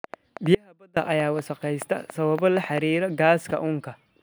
ayaa wasakhaysta sababo la xiriira gaaska uunka.